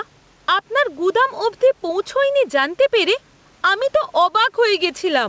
আপনার গুদাম অবধি পৌঁছয়নি জানতে পেরে আমি তো অবাক হয়ে গেছিলাম!